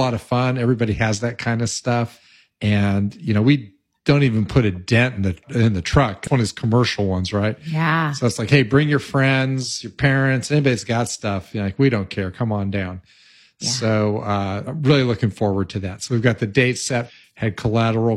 lot of fun. Everybody has that kind of stuff. And, you know, we don't even put a dent in the in the truck one of these commercial ones, right? Yeah. So it's like, hey, bring your friends, your parents, anybody has got stuff. You know, like we don't care. Come on down. Yeah. So uh, I'm really looking forward to that. So we've got the date set Had collateral